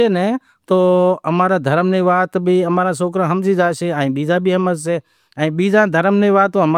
سیئاں، چمکہ کرکیٹ ہیک شونق سئے شونق